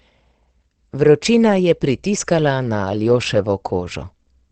Vročina je pritiskala na Aljoševo kožo.